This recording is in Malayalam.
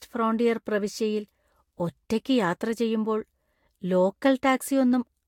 ഫ്രോണ്ടിയർ പ്രവിശ്യയിൽ ഒറ്റയ്ക്ക് യാത്ര ചെയ്യുമ്പോൾ ലോക്കൽ ടാക്സി ഒന്നും